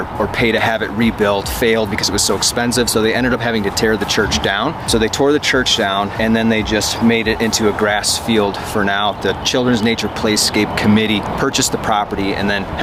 or pay to have it rebuilt, failed because it was so expensive expensive, so they ended up having to tear the church down. So they tore the church down and then they just made it into a grass field for now. The Children's Nature Playscape Committee purchased the property and then